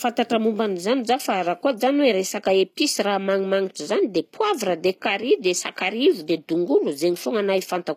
mahafantatra momba an'zany jaho fa raha koa jany hoe resaka episy raha magnimagnitra izany dia poavra dia carry dia sakarivo dia dongolo, zaigny foagna anahy fantako